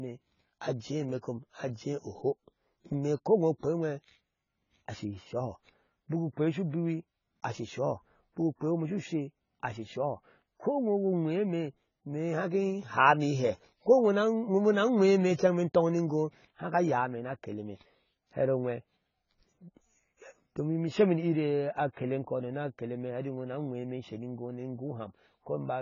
eme ajeh mekom ajee oho imɛɛkkoiy kweuwe ashisoho biki kwiya su biwi ashishoho, biki kwiya su she ashisoho ko iwogu wenimae ime haki ihame ihe ko iwo biki na wenenme imme unton nigoh haka ya imeena keleime, heroweh domin imee sheme nu oyera akele kona na keleme eti woo weneme in ser no goh ni guham ko in bana